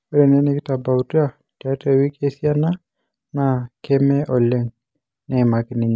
Ore ene nekitabautua tiatua wiki esiana naa keme olieng,'' neimaki ninye.